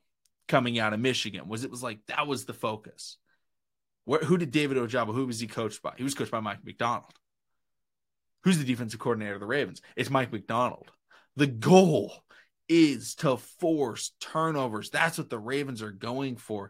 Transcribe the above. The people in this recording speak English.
coming out of Michigan. Was it was like that was the focus. Where, who did David Ojabo? Who was he coached by? He was coached by Mike Macdonald. Who's the defensive coordinator of the Ravens? It's Mike Macdonald. The goal is to force turnovers. That's what the Ravens are going for